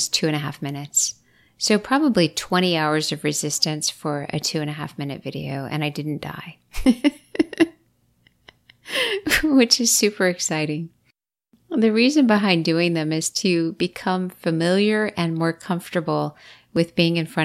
two and a half minutes. So, probably 20 hours of resistance for a two and a half minute video, and I didn't die, which is super exciting. The reason behind doing them is to become familiar and more comfortable with being in front